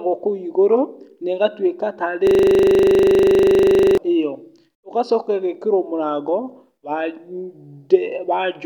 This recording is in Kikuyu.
kũu igũrũ na ĩgatuĩka ta rĩyo ĩyo. ĩgacoka ĩgekĩrwo mũrango wa